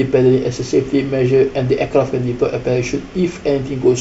independently as a safety measure and the aircraft can deploy a parachute if anything goes